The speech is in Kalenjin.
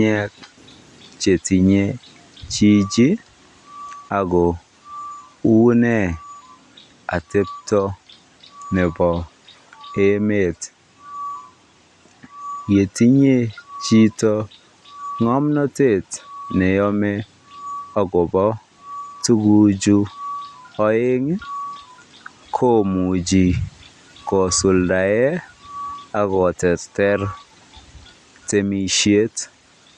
chetinye jiji ako une atebto nebo emet. Yetinye chito ngg'omnotet neyome agobo tuguchu oeng komuchi kosuldae akoterter temisiet.